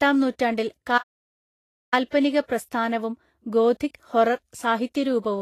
നൂറ്റാണ്ടിൽ കാല്‍പനിക പ്രസ്ഥാനവും ഗോഥിക്‌ ഹൊറർ സാഹിത്യരൂപവും